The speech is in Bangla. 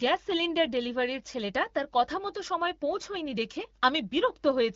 গ্যাস সিলিণ্ডার ডেলিভারির ছেলেটা তার কথামতো সময়ে পৌঁছয়নি দেখে আমি বিরক্ত হয়েছি।